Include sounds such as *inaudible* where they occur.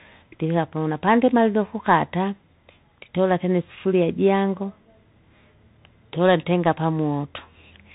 ndivika povona, pandimalile ukukata nditola tena isufuria jango, *noise* ntola ntenga pamoto,